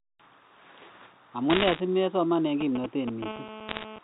amunee simesoman eng kimnatet mising'